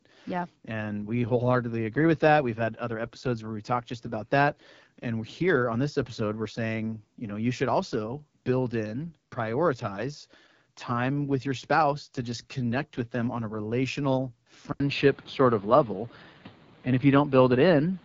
Yeah. And we wholeheartedly agree with that. We've had other episodes where we talk just about that, and we're here on this episode. We're saying you know you should also build in prioritize time with your spouse to just connect with them on a relational friendship sort of level. And if you don't build it in,